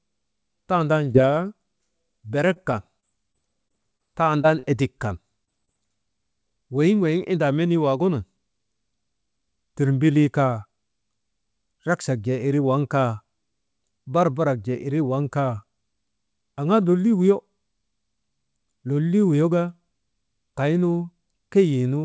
tandam jaa berek kan tandan edik kan weyin weyiŋ indaa menii waagunun, tirmbilii kaa, rakchak jee irii waŋ kaa barbarak jee irii waŋ kaa aŋaa lolii wuyo, lolii wuyoka kaynu keyiinu